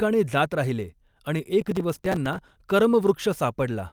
जात राहिले आणि एक दिवस त्यांना करमवृक्ष सापडला.